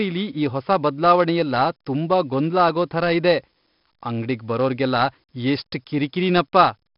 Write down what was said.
ಅಂಗ್ಡಿಲಿ ಈ ಹೊಸ ಬದ್ಲಾವಣೆಯೆಲ್ಲ ತುಂಬಾ ಗೊಂದ್ಲ ಆಗೋ ಥರ ಇದೆ. ಅಂಗ್ಡಿಗ್ ಬರೋರ್ಗೆಲ್ಲ ಎಷ್ಟ್ ಕಿರಿಕಿರಿನಪ್ಪ..ಥೋ.